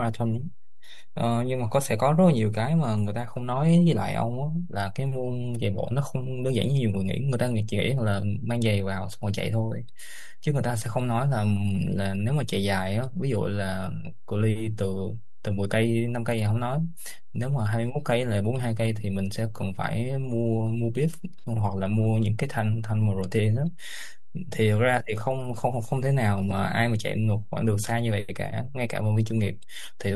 marathon ờ, nhưng mà có sẽ có rất là nhiều cái mà người ta không nói với lại ông á là cái môn chạy bộ nó không đơn giản như nhiều người nghĩ người ta nghĩ chỉ nghĩ là mang giày vào xong rồi chạy thôi chứ người ta sẽ không nói là là nếu mà chạy dài á ví dụ là cự ly từ từ 10 cây 5 cây thì không nói nếu mà 21 cây là 42 cây thì mình sẽ cần phải mua mua bib hoặc là mua những cái thanh thanh mà protein đó, thì thực ra thì không không không không thể nào mà ai mà chạy một quãng đường xa như vậy cả ngay cả vận động viên chuyên nghiệp thì